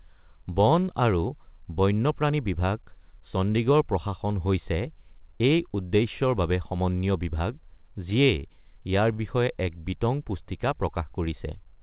বন আৰু বন্যপ্ৰাণী বিভাগ, চণ্ডিগড় প্ৰশাসন, হৈছে এই উদ্দেশ্যৰ বাবে সমন্বীয় বিভাগ, যিয়ে ইয়াৰ বিষয়ে এক বিতং পুস্তিকা প্ৰকাশ কৰিছে।